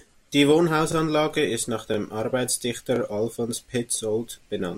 Die Wohnhausanlage ist nach dem Arbeiterdichter Alfons Petzold benannt.